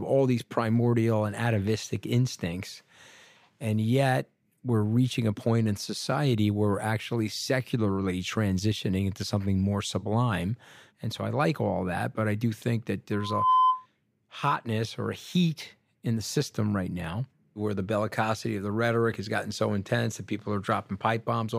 all these primordial and atavistic instincts. And yet we're reaching a point in society where we're actually secularly transitioning into something more sublime. And so I like all that, but I do think that there's a hotness or a heat in the system right now where the bellicosity of the rhetoric has gotten so intense that people are dropping pipe bombs